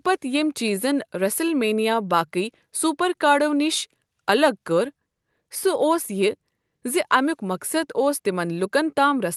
تۄپتہٕ، ییمۍ چیزن ریسل مینیا باقی سپر کارڈو نِش الگ کٔر، سُہ اوس یہِ زِ امیک مقصد اوس تِمَن لوٗکن تام